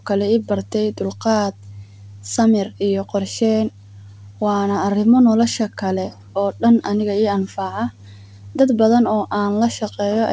i bartay dulqaad, samir iyo qorsheen wana arimo noolasha kale oo daan aniga i anfaca dadbadhan oo an lashaqeyo